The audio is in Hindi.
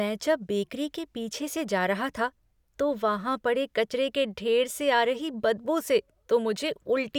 मैं जब बेकरी के पीछे से जा रहा था तो वहाँ पड़े कचरे के ढेर से आ रही बदबू से तो मुझे उलटी